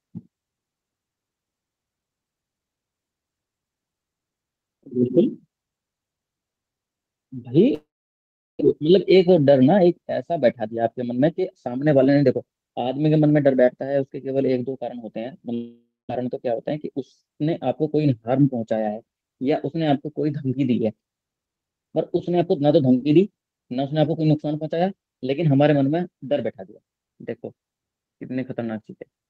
बिल्कुल भाई बोल- मतलब एक डर ना एक ऐसा बैठा दिया आपके मन में कि सामने वाले ने देखो आदमी के मन में डर बैठता है उसके केवल एक दो कारण होते हैं मतलब कारण तो क्या होते हैं कि उसने आपको कोई हार्म पहुंचाया है या उसने आपको कोई धमकी दी है पर उसने आपको ना तो धमकी दी ना उसने आपको कोई नुकसान पहुंचाया लेकिन हमारे मन में डर बैठा दिया देखो कितनी खतरनाक चीज